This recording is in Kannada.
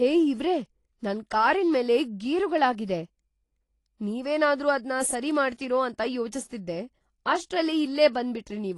ಹೇ ಇವ್ರೇ! ನನ್ ಕಾರಿನ್ಮೇಲೆ ಗೀರುಗಳಾಗಿದೆ, ನೀವೇನಾದ್ರೂ ಅದ್ನ ಸರಿ ಮಾಡ್ತೀರೋ ಅಂತ ಯೋಚಿಸ್ತಿದ್ದೆ. ಅಷ್ಟ್ರಲ್ಲಿ ಇಲ್ಲೇ ಬಂದ್ಬಿಟ್ರಿ ನೀವು!